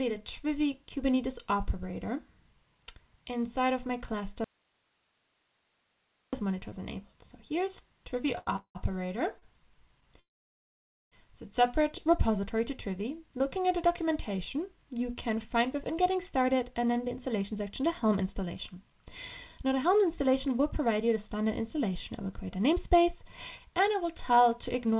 the Trivy Kubernetes operator, inside of my cluster monitors enabled. So here's Trivy operator. It's a separate repository to Trivy. Looking at the documentation, you can find within getting started and then the installation section, the Helm installation. Now the Helm installation will provide you the standard installation. I will create a namespace and it will tell to ignore